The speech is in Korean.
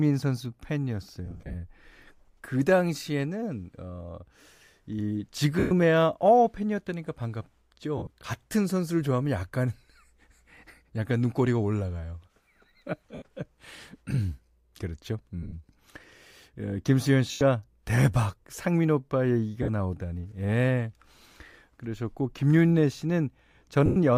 선수 팬이었어요. 예. 그 당시에는 어, 이 지금에야 어 팬이었다니까 반갑죠. 같은 선수를 좋아하면 약간 약간 눈꼬리가 올라가요. 그렇죠. 음. 예, 김수현 씨가 대박 상민 오빠의 얘기가 나오다니. 예. 그러셨고 김윤래 씨는 저는